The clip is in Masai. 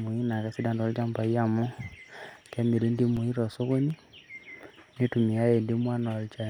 naa kesidan tolchambai amu kemiri ndimui toosokonini nitumiyai ndimu enaa olchani,